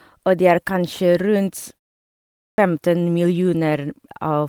Og det er kanskje rundt femten millioner